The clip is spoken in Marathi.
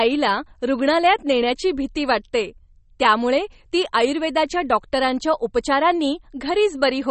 आईला रुग्णालयात नेण्याची भीती वाटते, त्यामुळे ती आयुर्वेदाच्या डॉक्टरांच्या उपचारांनी घरीच बरी